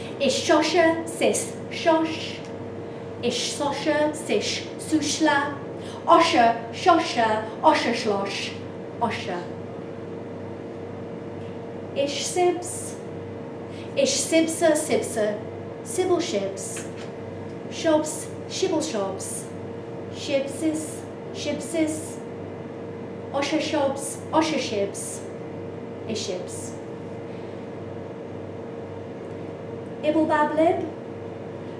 Ish Shosha says Shosh. Ish Sosha says Sushla. Osha, Shosha, Osha Shlosh, Osha. Ish Sibs. Ish Sibsa Sibsa. Sibble Shibs. Shops Shibble shops. Shibsis, Shibsis ships. Osherships, Iships. Ibblbablib,